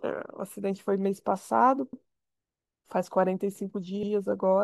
eh, o acidente foi mês passado, Faz 45 dias agora.